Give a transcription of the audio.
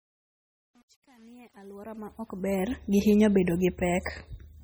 Kich kanie aluora maok ber gihinyo bedo gi pek.